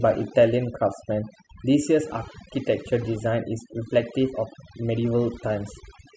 by Italian craftsmen this year's architecture design is reflective of medieval times